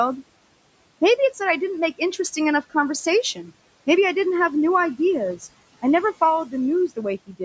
Maybe it's that I didn't make interesting enough conversation. Maybe I didn't have new ideas. I never followed the news the way he did,